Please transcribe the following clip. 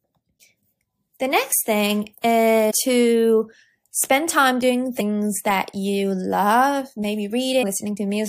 The next thing is to spend time doing things that you love, maybe reading, listening to music,